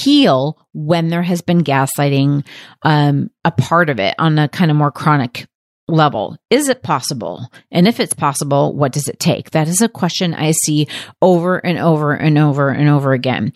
heal when there has been gaslighting um, a part of it on a kind of more chronic level. Is it possible? And if it's possible, what does it take? That is a question I see over and over and over and over again.